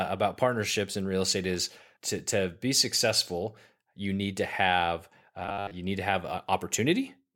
about partnerships in real estate is to, to be successful, you need to have uh, you need to have an opportunity